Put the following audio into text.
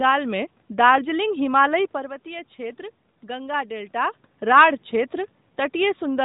बङ्गालमे दार्जिलिङ्ग हिमालयी पर्वतीय क्षेत्र, गङ्गा डेल्टा, राढ़ क्षेत्र, तटीय